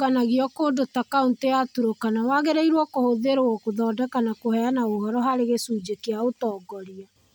ũũnganagio kũndũ ta Kaunti ya Turkana wagĩrĩirũo kũhũthĩrũo gũthondeka na kũheana ũhoro harĩ "gĩcunjĩ kĩa ũtongoria".